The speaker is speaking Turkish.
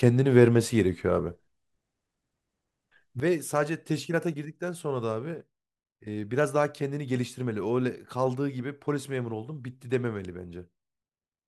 kendini vermesi gerekiyor abi. Ve sadece teşkilata girdikten sonra da abi eh, biraz daha kendini geliştirmeli. Öyle kaldığı gibi polis memuru oldum bitti dememeli bence.